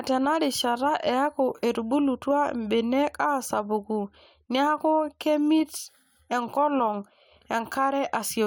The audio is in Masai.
teinarishata eeku etubulutua mbenek aasapuku neeku kemit enkolong enkare asioki.